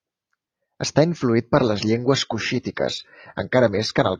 Està influït per les llengües cuixítiques, encara més que en el